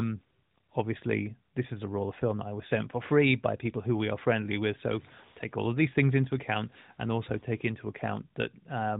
Um, obviously, this is a roll of film that I was sent for free by people who we are friendly with. So take all of these things into account, and also take into account that uh,